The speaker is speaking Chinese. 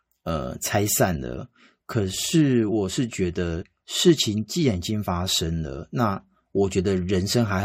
呃拆散了。可是我是觉得事情既然已经发生了，那我觉得人生还